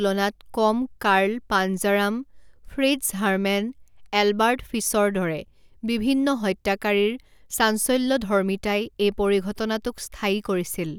তুলনাত কম Carl Panzram, Fritz Haarmann, Albert Fish দৰে বিভিন্ন হত্যাকাৰীৰ চাঞ্চল্যধৰ্মীতাই এই পৰিঘটনাটোক স্থায়ী কৰিছিল।